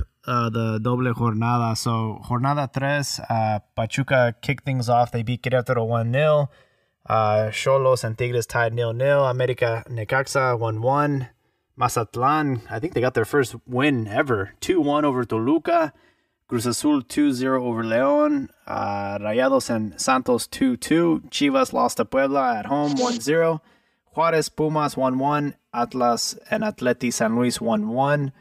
uh, the doble jornada. So, jornada tres, uh, Pachuca kicked things off. They beat Querétaro 1 0. Uh, Xolos and Tigres tied 0 0. America Necaxa 1 1. Mazatlan, I think they got their first win ever 2 1 over Toluca. Cruz Azul 2 0 over León. Uh, Rayados and Santos 2 2. Chivas lost to Puebla at home 1 0. Juarez Pumas 1 1. Atlas and Atleti San Luis 1 1.